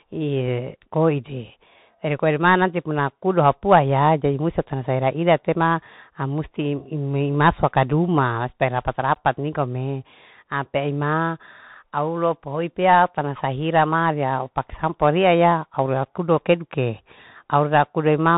koide koi ma nanti puna kudo hau puaya jadi. musti tana raide temaha musti imei maso kadumaa supaya rapat. rapat niko me pea ima au lopo ipea auktana sahira ma rea au pak sampo ria ya aula kudo keduke au la kudo